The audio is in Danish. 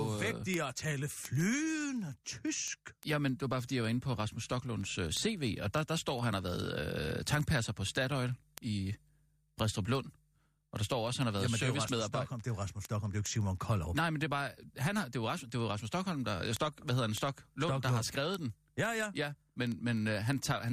er jo øh, vigtigt at tale flyet flydende tysk. Jamen, det var bare, fordi jeg var inde på Rasmus Stocklunds øh, CV, og der, der står, at han har været øh, tankpasser på Statoil i Bristrup Lund. Og der står også, at han har været servicemedarbejder. Det er jo Rasmus Stockholm, det er jo ikke Simon Koldov. Nej, men det er bare, han har, det er jo Rasmus, det er jo Rasmus Stockholm, der, øh, Stok, hvad hedder han, Stok, Lund, Stoklund. der har skrevet den. Ja, ja. Ja, men, men øh, han, tager, han